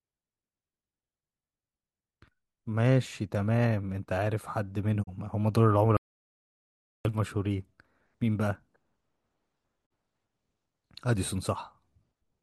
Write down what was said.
ماشي تمام انت عارف حد منهم هم دول العملاء المشهورين مين بقى اديسون صح